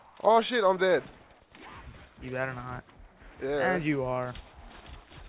Oh shit, I'm dead. You better not. Yeah. And you are.